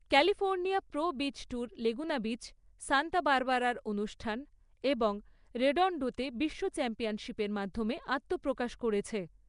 California pro beach tour Laguna beach, Santa বারবারার অনুষ্ঠান এবং রেডন্ডোতে বিশ্ব চ্যাম্পিয়নশিপের মাধ্যমে আত্মপ্রকাশ করেছে।